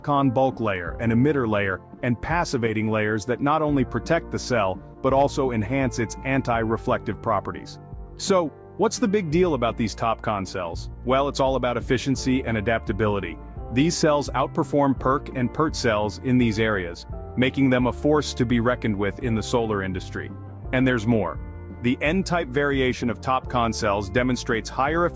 bulk layer and emitter layer and passivating layers that not only protect the cell, but also enhance its anti-reflective properties. So, what's the big deal about these TOPCon cells? Well, it's all about efficiency and adaptability. These cells outperform PERC and PERT cells in these areas, making them a force to be reckoned with in the solar industry. And there's more. The N-type variation of TOPCon cells demonstrates higher